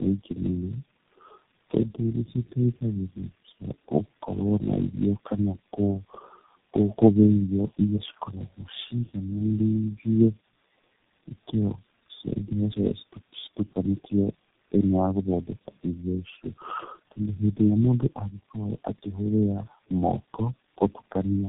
mũingĩ mũno tondũ nĩciteithagĩrĩia gũkorwo na irio kana kũgĩa irio iria cikoragwo cigananĩirie ikĩro cia indo iria ciothe citukanĩtio thĩ-inĩ wa gũthondeka irio icio. Tondũ hĩndĩ ĩrĩa mũndũ angĩkorwo akĩhũthĩra moko gũtukania